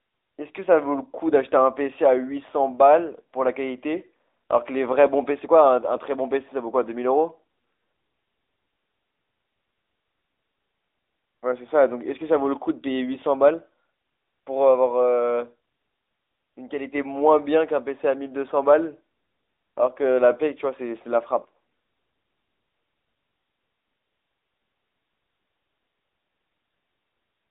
est-ce que ça vaut le coup d'acheter un PC à 800 balles pour la qualité, alors que les vrais bons PC, c'est quoi un, un très bon PC, ça vaut quoi, 2000 euros? Ouais, c'est ça. Donc, est-ce que ça vaut le coup de payer 800 balles pour avoir euh, une qualité moins bien qu'un PC à 1200 balles, alors que la Play, tu vois, c'est c'est la frappe.